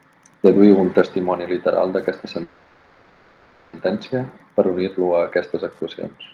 Deduïu un testimoni literal d'aquesta Sentència per unir-lo a aquestes actuacions.